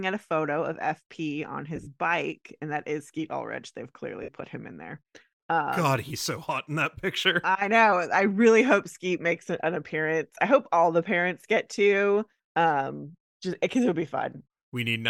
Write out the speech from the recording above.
at a photo of FP on his bike, and that is Skeet Ulrich. They've clearly put him in there. Um, God, he's so hot in that picture. I know. I really hope Skeet makes an appearance. I hope all the parents get to, um, just because it would be fun. We need